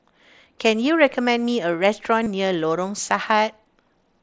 can you recommend me a restaurant near Lorong Sahad